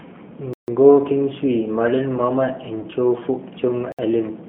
Goh Keng Swee Mardan Mamat and Choe Fook Cheong Alan